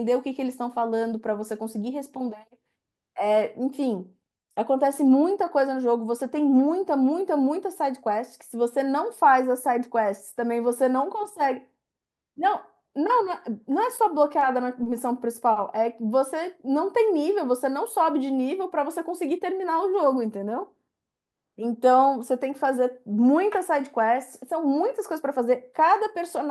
o que que eles estão falando para você conseguir responder. É, enfim, acontece muita coisa no jogo. Você tem muita, muita, muita side quest, que se você não faz as side quests, também você não consegue. Não, não, não é não é só bloqueada na missão principal, é que você não tem nível, você não sobe de nível para você conseguir terminar o jogo, entendeu? Então, você tem que fazer muitas side quests, são muitas coisas para fazer. Cada